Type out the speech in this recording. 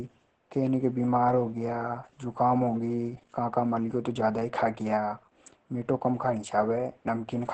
कम खाणी छावे। मीठा की जगह नमकीन